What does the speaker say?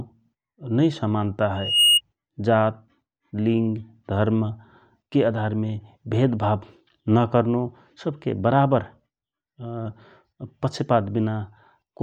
नै समान्ता हए जा लिङ्ग, धर्म, के अधारमे भेदभाव नकरनो सवके बराबर पक्षपात विनाको